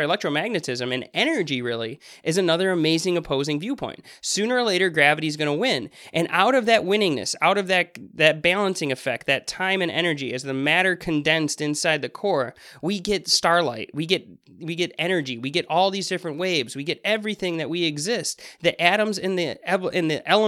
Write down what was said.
electromagnetism and energy really, is another amazing opposing viewpoint. Sooner or later, gravity is going to win. And out of that winningness, out of that, that balancing effect, that time and energy, as the matter condensed inside the core, we get starlight, we get, we get energy, we get all these different waves, we get everything that we exist. The atoms in the people and the